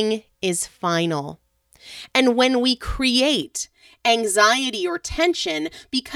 is final. And when we create anxiety or tension because